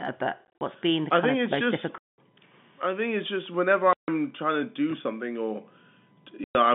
but what's been the I think it's most just, difficult? I think it's just whenever I'm trying to do something or you know, I'm